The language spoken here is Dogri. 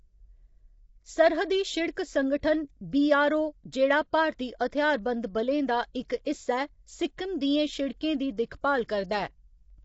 सरहदी शिड़क संगठन, बी.आर.ओ, जेह्‌‌ड़ा भारती हथ्यारबंद बलें दा इक हिस्सा ऐ, सिक्किम दियें शिड़कें दी दिक्ख भाल करदा ऐ।